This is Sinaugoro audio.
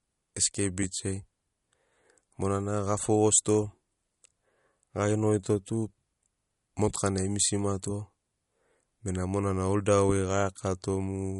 saroa keina bich ai monana ga fou gosito ga genogoi to tu motukana e misimato benamo monana ol da wei ga rakato mu